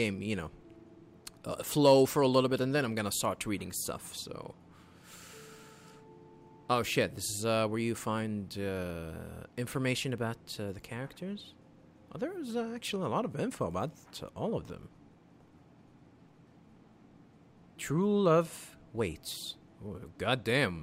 game, you know, uh, flow for a little bit, and then I'm gonna start reading stuff, so... Oh shit, this is uh, where you find uh, information about uh, the characters? Oh, there's uh, actually a lot of info about uh, all of them. True love waits. Ooh, goddamn,